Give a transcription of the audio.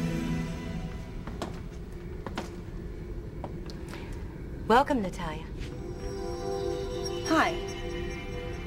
Welcome, Natalia. Hi.